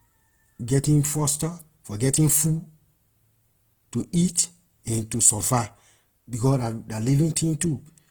getting foster for getting food to eat and to survive because dah living thing too